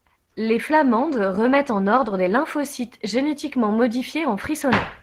Les flamandes remettent en ordre des lymphocytes génétiquement modifiés en frissonnant.